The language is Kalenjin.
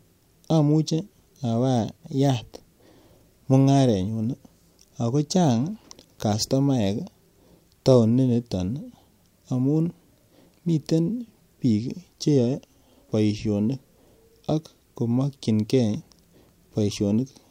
amuche abayat mungarenyu ago Chang kastomaek amun miten bik Che yoe boisionik ak ko mokyingei boisionik